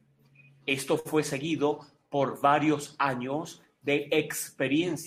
Esto fue seguido por varios años de experiencia